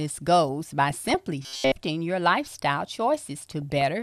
goals by simply shifting your lifestyle choices to better